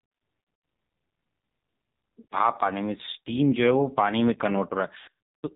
भाप पानी में स्टीम जो है वो पानी में कन्वर्ट हो रहा है तो